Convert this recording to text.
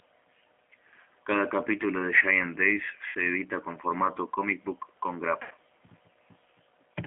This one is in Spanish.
Cada capítulo de Giant Days se edita en formato "comic book" con grapa.